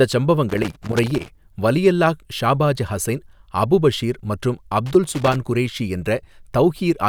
அந்தச் சம்பவங்களை முறையே வலியல்லாஹ் ஷாபாஜ் ஹசைன் அபு பஷீர் மற்றும் அப்துல் சுபான் குரேஷி என்ற தவ்கீர்